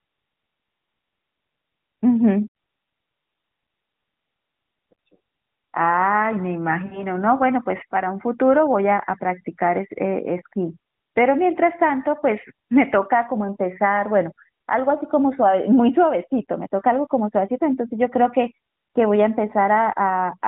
Ujú. Ay, me imagino, ¿no? Bueno, pues para un futuro voy a, a practicar es- eh, esquí. Pero mientras tanto, pues me toca como empezar, bueno, algo así como suave, muy suavecito, me toca algo como suavecito, entonces yo creo que, que voy a empezar a, a-